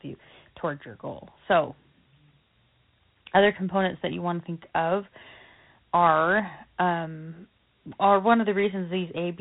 you towards your goal. So, other components that you want to think of are um, are one of the reasons these A,